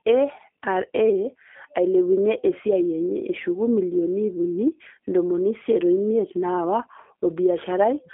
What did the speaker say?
(ARA) ailepunye esiaai enye eshuku milioni ip uni o ntomomi isiet o imiet naawa olbiashara lee